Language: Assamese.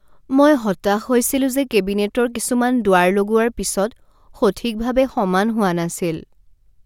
মই হতাশ হৈছিলো যে কেবিনেটৰ কিছুমান দুৱাৰ লগোৱাৰ পিছত সঠিকভাৱে সমান হোৱা নাছিল।